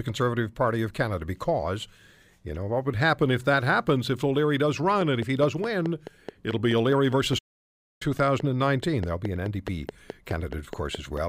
the Conservative Party of Canada because, you know, what would happen if that happens, if O'Leary does run and if he does win? It'll be O'Leary versus 2019. There'll be an NDP candidate, of course, as well,